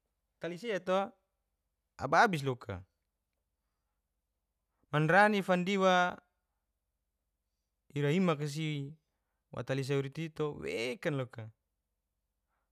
talisia to ababis loka manrani fandiwa ira imaka si wa talisa waliti i'to wekana loka